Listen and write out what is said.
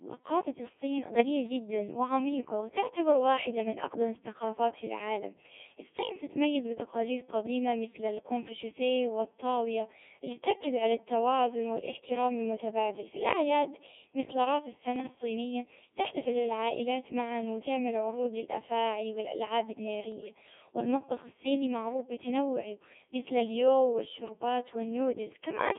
ثقافة الصين غنية جدا وعميقة، وتعتبر واحدة من أقدم الثقافات في العالم، الصين اللي تتميز بتقاليد قديمة ،مثل فلسفة إجتماعية ،وأخلاقية صينية والطاوية، إرتكز على التوازن، والإحترام المتبادل في الأإعياد، مثل راس السنة الصينية، تحتفل العائلات معا، وتعمل عروض الأفاعي، والألعاب نارية، والمطبخ الصيني معروف بتنوعه، مثل اليو والشربات والنودلز، كمان